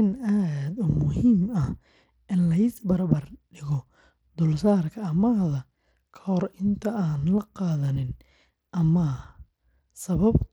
aad u muhiim ah in la is barbar dhigo dulsaarka amaahda ka hor inta aan la qaadanin amaah sababtoo